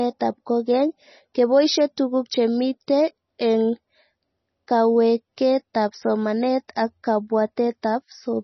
koykeny, keboishe tuguk chemite eng kaweketab somanet ak kabwatetab